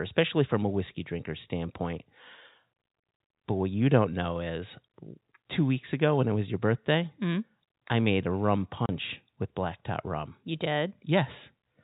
especially from a whiskey drinker's standpoint. But what you don't know is two weeks ago when it was your birthday, mm-hmm. I made a rum punch with black dot rum. You did? Yes